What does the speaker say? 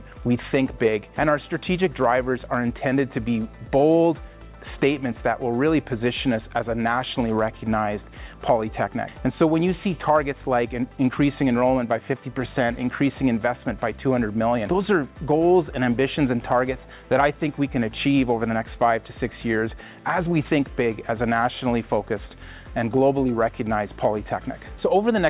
we think big, and our strategic drivers are intended to be bold, statements that will really position us as a nationally recognized polytechnic. And so when you see targets like increasing enrollment by 50%, increasing investment by 200 million, those are goals and ambitions and targets that I think we can achieve over the next five to six years as we think big as a nationally focused and globally recognized polytechnic. So over the next